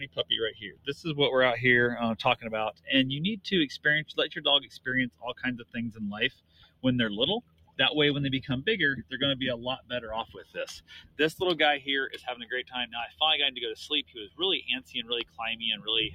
puppy right here. This is what we're out here uh, talking about. And you need to experience, let your dog experience all kinds of things in life when they're little. That way, when they become bigger, they're gonna be a lot better off with this. This little guy here is having a great time. Now, I finally got him to go to sleep. He was really antsy and really climby and really